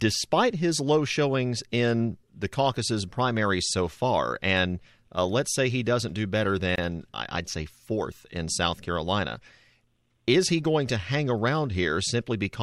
Despite his low showings in the caucuses primaries so far, and uh, let's say he doesn't do better than I'd say fourth in South Carolina. Is he going to hang around here simply